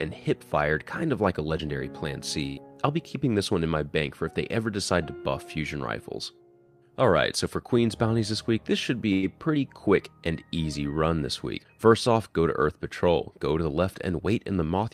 and hip-fired, kind of like a legendary Plan C. I'll be keeping this one in my bank for if they ever decide to buff fusion rifles. Alright, so for Queen's bounties this week, this should be a pretty quick and easy run this week. First off, go to Earth Patrol. Go to the left and wait in the Mothyards